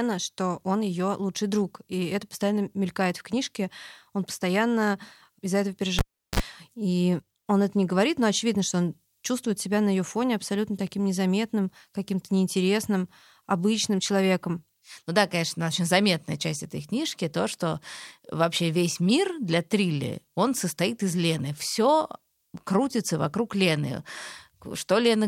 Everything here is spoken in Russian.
Лена, что он ее лучший друг. И это постоянно мелькает в книжке. Он постоянно из-за этого переживает. И он это не говорит, но очевидно, что он чувствует себя на ее фоне абсолютно таким незаметным, каким-то неинтересным, обычным человеком. Ну да, конечно, ну, очень заметная часть этой книжки то, что вообще весь мир для Трилли, он состоит из Лены. Все крутится вокруг Лены что Лена